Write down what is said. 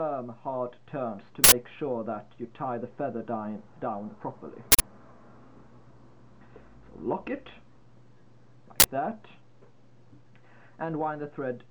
firm, hard turns to make sure that you tie the feather down properly. So lock it, like that, and wind the thread